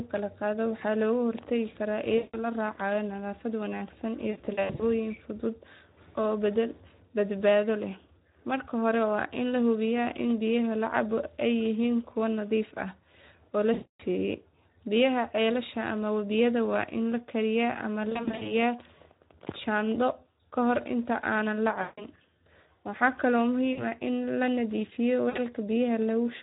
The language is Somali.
kala qaado waxaa looga hortagi karaa iyadoo la raacayo nadaafad wanaagsan iyo tallaabooyin fudud oo badbaado leh. Marka hore waa in la hubiyaa in biyaha la cabo ay yihiin kuwo nadiif ah oo la sifeeyay. Biyaha ceelasha ama wabiyada waa in la kariyaa ama la mariyaa shaandho kahor inta aan la Waxaa kaloo muhiim ah in la nadiifiyo weelka biyaha lagu